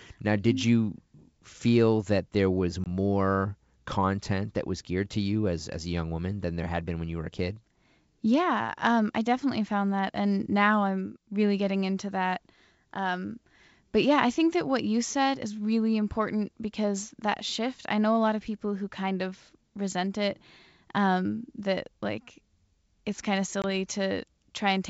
Now, did you feel that there was more content that was geared to you as as a young woman than there had been when you were a kid? Yeah, um, I definitely found that, and now I'm really getting into that. Um, but yeah, I think that what you said is really important because that shift. I know a lot of people who kind of resent it. Um, that like it's kind of silly to try and